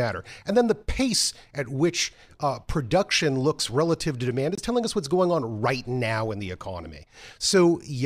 matter. And then the pace at which uh, production looks relative to demand is telling us what's going on right now in the economy. So,